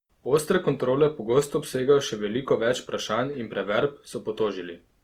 Ostre kontrole pogosto obsegajo še veliko več vprašanj in preverb, so potožili.